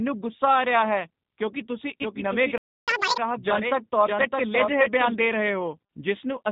ਮੈਨੂੰ ਗੁੱਸਾ ਆ ਰਿਹਾ ਹੈ ਕਿਉਂਕਿ ਤੁਸੀਂ ਇੱਕ ਨਵੇਂ ਗ੍ਰਾਹਕ ਬਾਰੇ ਜਨਤਕ ਤੌਰ 'ਤੇ ਢਿੱਲੇ ਜਿਹੇ ਬਿਆਨ ਦੇ ਰਹੇ ਹੋ ਜਿਸ ਨੂੰ